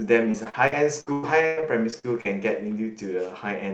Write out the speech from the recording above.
them is a high end school high end primary school can get you you into a high end